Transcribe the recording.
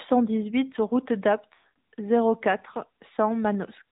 cent dix-huit route d'Apt, zéro quatre, cent Manosque